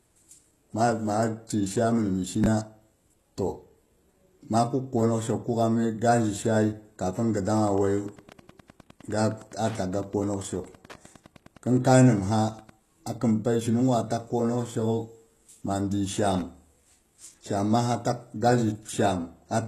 ma man tuwi shay mhn mhi shin to ma kuk konok shok kukha mhi shay kafi ghi da'angha a waiyu ga a takh ga konok shok kukha mhi shay kafi ghi da'angha a waiyu ga a takh ga konok shokh, khin kai nimsa a khin pai shinung gwa kab a takh konok shok ha, ma duwi shaan shaam ma ha takh, ga ji shaam a